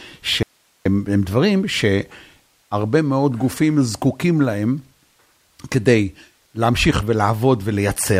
שהם דברים שהרבה מאוד גופים זקוקים להם כדי להמשיך ולעבוד ולייצר,